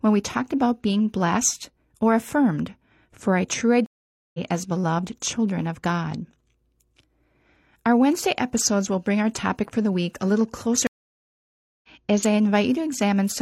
when we talked about being blessed or affirmed for a true identity as beloved children of God. Our Wednesday episodes will bring our topic for the week a little closer as I invite you to examine